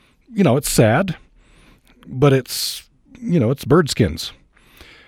you know, it's sad, but it's you know, it's bird skins.